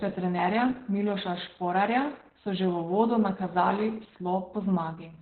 trenerja Miloša Šporarja so že v uvodu nakazali slo po zmagi.